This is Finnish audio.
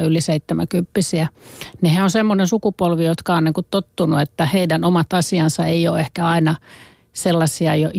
yli 70 niin he on semmoinen sukupolvi, jotka on niin kuin tottunut, että heidän omat asiansa ei ole ehkä aina sellaisia,